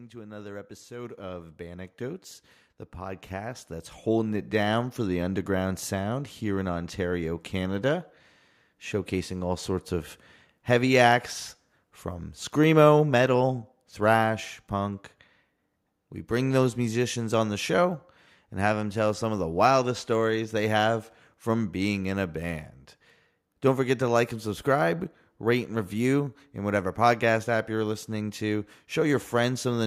to another episode of Bandecdotes, the podcast that's holding it down for the underground sound here in Ontario, Canada, showcasing all sorts of heavy acts from screamo, metal, thrash, punk. We bring those musicians on the show and have them tell some of the wildest stories they have from being in a band. Don't forget to like and subscribe rate and review in whatever podcast app you're listening to. Show your friends some of the